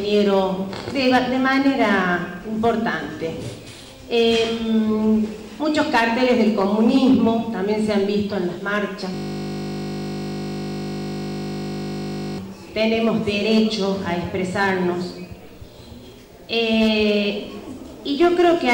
ingeniero, de, manera importante. Em, Muchos carteles del comunismo también se han visto en las marchas. tenemos derecho a expresarnos. Eh, y yo creo que